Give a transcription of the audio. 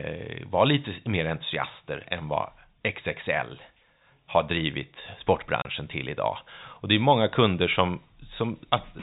eh, var lite mer entusiaster än vad XXL har drivit sportbranschen till idag. Och det är många kunder som, som